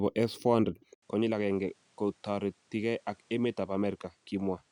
S-400 konyil agenge kotoretikei ak emetab Amerika," kimwa